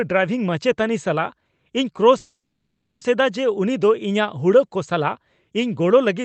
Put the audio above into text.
driving ᱢᱟᱪᱮᱛᱟᱱᱤ ᱥᱟᱞᱟᱜ ᱤᱧ ᱠᱨᱚᱥ ᱮᱫᱟ ᱡᱮ ᱩᱱᱤ ᱫᱚ ᱤᱧᱟᱹᱜ ᱦᱩᱲᱟᱹᱜ ᱠᱚ ᱥᱟᱞᱟᱜ ᱤᱧ ᱜᱚᱲᱚ ᱞᱟᱹᱜᱤᱫ